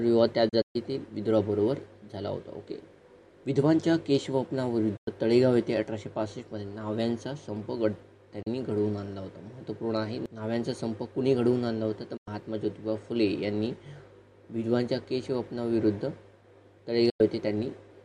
पुनर्विवाह त्याच जातीतील विधवाबरोबर झाला होता ओके विधवांच्या केशवपनाविरुद्ध तळेगाव येथे अठराशे पासष्टमध्ये नाव्यांचा संप गड त्यांनी घडवून आणला होता महत्त्वपूर्ण आहे नाव्यांचा संप कुणी घडवून आणला होता तर महात्मा ज्योतिबा फुले यांनी विधवांच्या केशवपनाविरुद्ध तळेगाव येथे त्यांनी